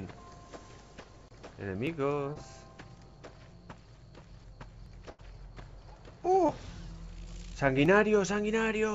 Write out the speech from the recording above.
Enemigos. ¡Uh! Sanguinario, sanguinario.